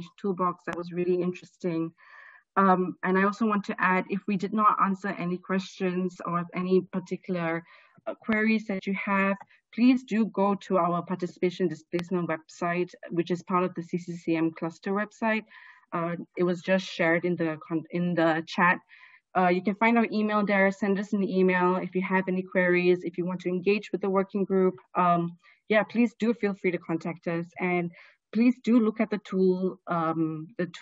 Toolbox. That was really interesting. Um, and I also want to add, if we did not answer any questions or any particular uh, queries that you have, please do go to our participation displacement website, which is part of the CCCM cluster website. Uh, it was just shared in the, in the chat. Uh, you can find our email there, send us an email if you have any queries, if you want to engage with the working group. Um, yeah, please do feel free to contact us. And please do look at the tool, um, the